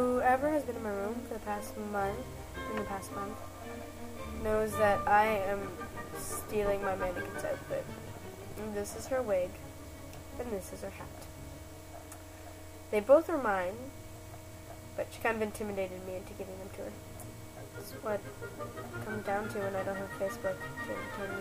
whoever has been in my room for the past month, in the past month, knows that I am stealing my mannequin's outfit. And this is her wig, and this is her hat. They both are mine, but she kind of intimidated me into giving them to her. That's what I come down to when I don't have Facebook. Can, can me